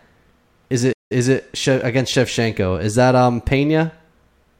is it is it she- against Shevchenko? Is that um Pena?